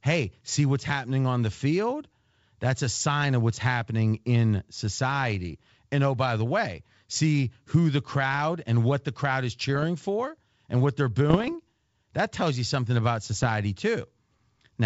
hey, see what's happening on the field? That's a sign of what's happening in society. And oh, by the way, see who the crowd and what the crowd is cheering for and what they're booing? That tells you something about society, too.